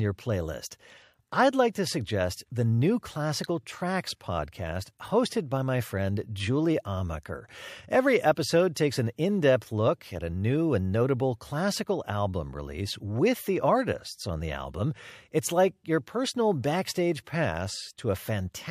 your playlist? I'd like to suggest the new Classical Tracks podcast hosted by my friend Julie Amacher. Every episode takes an in depth look at a new and notable classical album release with the artists on the album. It's like your personal backstage pass to a fantastic